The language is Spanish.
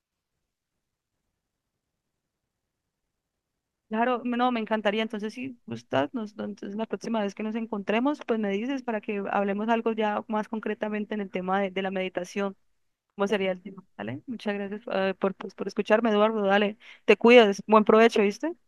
Claro, no, me encantaría. Entonces, si gustas, nos, no, entonces la próxima vez que nos encontremos, pues me dices para que hablemos algo ya más concretamente en el tema de, de la meditación. ¿Cómo sería el tema? ¿Vale? Muchas gracias, eh, por, pues, por escucharme, Eduardo. Dale, te cuidas. Buen provecho, ¿viste?